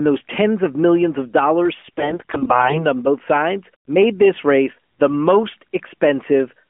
those tens of millions of dollars spent combined on both sides made this race the most expensive